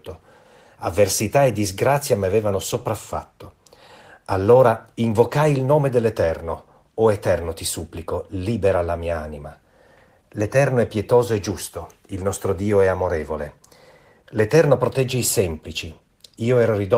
Avversità e disgrazia mi avevano sopraffatto. Allora invocai il nome dell'Eterno. O Eterno ti supplico, libera la mia anima. L'Eterno è pietoso e giusto, il nostro Dio è amorevole. L'Eterno protegge i semplici. Io ero ridotto